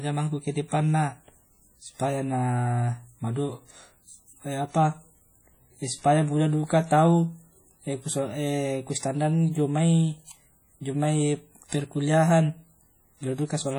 jamangku ke depan na. Supaya na mado apa supaya buda duka tau ku sitandan jomai perkuliahan buda duka sola